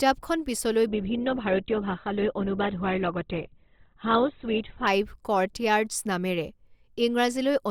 কিতাপখন পিছলৈ বিভিন্ন ভাৰতীয় ভাষালৈ অনুবাদ হোৱাৰ লগতে হাউচ উইথ ফাইভ কৰ্টয়াৰ্ডচ নামেৰে ইংৰাজীলৈ